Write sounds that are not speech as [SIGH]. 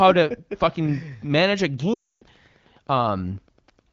how to [LAUGHS] fucking manage a game. Um,